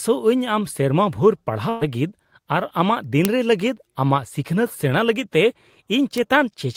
ᱟᱥᱚᱜ ᱟᱹᱧ ᱟᱢ ᱥᱮᱨᱢᱟ ᱵᱷᱩᱨ ᱯᱟᱲᱦᱟᱜ ᱞᱟᱹᱜᱤᱫ ᱟᱨ ᱟᱜᱟᱢ ᱫᱤᱱᱨᱮ ᱞᱟᱹᱜᱤᱫ ᱟᱢᱟᱜ ᱥᱤᱠᱷᱱᱟᱹᱛ ᱥᱮᱲᱟ ᱞᱟᱹᱜᱤᱫᱛᱮ ᱤᱧ ᱪᱮᱛᱟᱱ